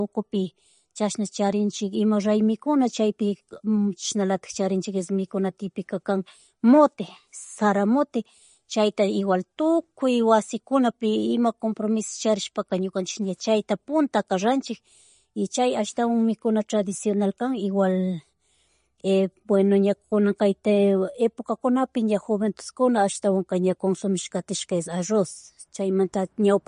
ukupi chashna charinchik ima raymikuna chaypi, chashnalatik charinchik es mikuna tipikakan: mote, shara mote chayta igual tukuy wasikunapi ima compromiso charishpaka ñunakanchik ña chayta puntaka ruanchik y chay ashtawan mikuna tradicional kan igual, bueno ña kunan kay epokakunapi ña juventudkuna ashtawan ka ña konsumish katishka es arroz, chaymanta ñawpaka